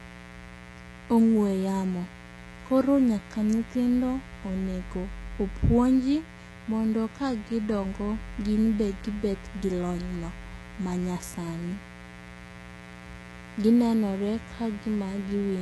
ong'we yamo. Koro nyaka nyithindo onego opuonji mondo ka gidongo, gin be gibet gi lony no manyasani. Ginenore kagima giwinjo